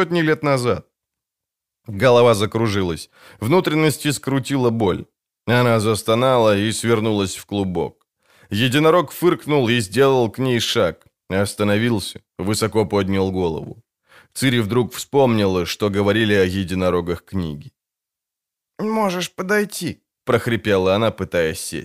лет назад. Голова закружилась. Внутренности скрутила боль. Она застонала и свернулась в клубок. Единорог фыркнул и сделал к ней шаг. Остановился, высоко поднял голову. Цири вдруг вспомнила, что говорили о единорогах книги. «Можешь подойти», — прохрипела она, пытаясь сесть.